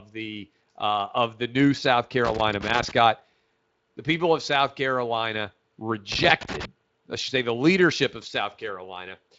the uh, of the new South Carolina mascot. The people of South Carolina rejected, I should say, the leadership of South Carolina